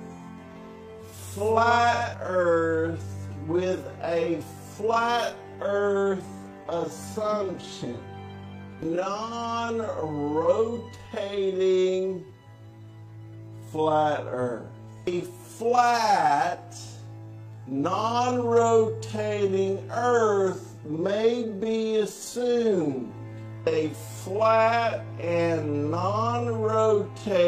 Flat Earth with a flat Earth assumption. Non-rotating flat earth. A flat, non rotating earth may be assumed. A flat and non rotating,